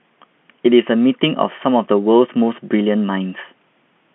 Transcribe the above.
it is a meeting of some of the world's most brilliant minds